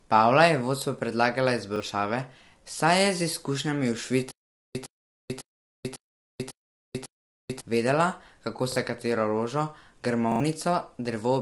Pavla je vodstvu predlagala izboljšave, saj je z izkušnjami v Švicarskih vedela, kako se katero rožo, grmovnico, drevo